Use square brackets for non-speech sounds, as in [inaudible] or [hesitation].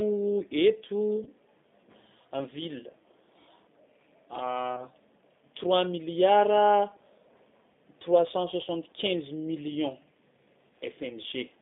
eto a ville [hesitation] trois milliards trois cent soixante quinze millions fmg.